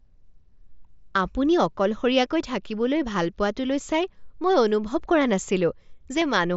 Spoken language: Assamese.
আপুনি অকলশৰীয়াকৈ থাকিবলৈ ভাল পোৱাটোলৈ চাই মই অনুভৱ কৰা নাছিলোঁ যে মানুহৰ